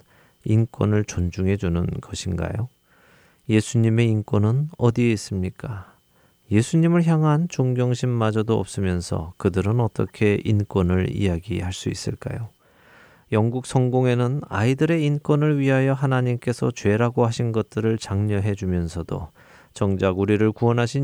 인권을 존중해 주는 것인가요? 예수님의 인권은 어디에 있습니까? 예수님을 향한 존경심마저도 없으면서 그들은 어떻게 인권을 이야기할 수 있을까요? 영국 성공회는 아이들의 인권을 위하여 하나님께서 죄라고 하신 것들을 장려해 주면서도 정작 우리를 구원하신